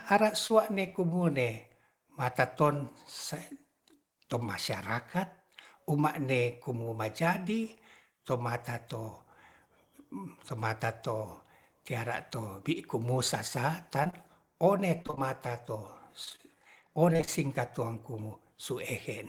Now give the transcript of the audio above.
ara sua'ne kubune mata ton tomasyarakat uma'ne kumu majadi tomata to tiara to bi kumusasatan one tomata to ore singkat roang kumu ehe